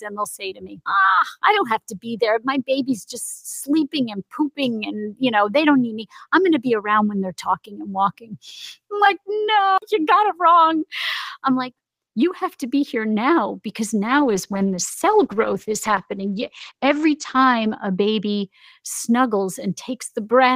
and they'll say to me, ah, I don't have to be there. My baby's just sleeping and pooping and, you know, they don't need me. I'm going to be around when they're talking and walking. I'm like, no, you got it wrong. I'm like, you have to be here now because now is when the cell growth is happening. Every time a baby snuggles and takes the breast